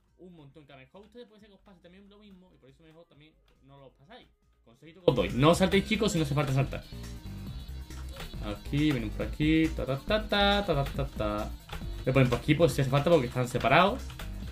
os doy. No saltéis chicos si no hace falta saltar. Aquí, venimos por aquí. Ta ta ta ta ta ta ta. Le ponen por aquí pues si hace falta porque están separados.